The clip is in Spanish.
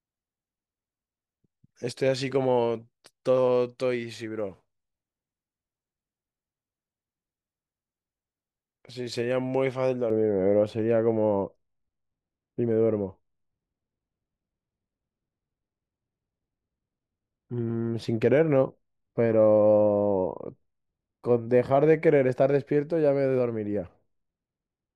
Estoy así como todo, todo easy, bro. Sí, sería muy fácil dormirme, bro. Sería como... Y me duermo. Mm, sin querer, no. Pero con dejar de querer estar despierto ya me dormiría.